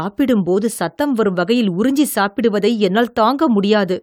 சாப்பிடும்போது சத்தம் வறும் வகையில் உறிஞ்சிச் சாப்பிடுவதை என்னால் தாங்க முடியாது.